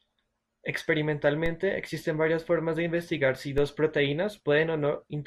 Experimentalmente, existen varias formas de investigar si dos proteínas pueden o no